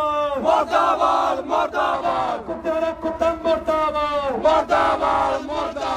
ਮਰਦਾਬਾਦ ਮਰਦਾਬਾਦ ਮਰਦਾਬਾਦ ਮਰਦਾਬਾਦ